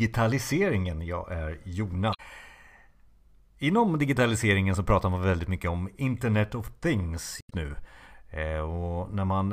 digitaliseringen. Jag är Jonas. Inom digitaliseringen så pratar man väldigt mycket om Internet of Things nu. Eh, och när man